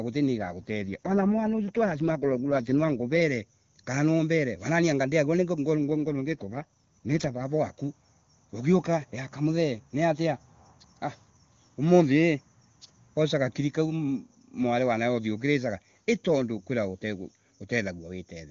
kukagutethia niikagutethia. Wana mwana ucio twa lazima akorwe ati nwangurere. Wanani anga ndigirirwe gukowa ng- ngikura Ni ta raara waku Ugiuka, kamuthee niata Aargh, umuthi uca gakiri kau wanae mwari uthii ukiricaga. Itondu kuriragwa utethagua witethetie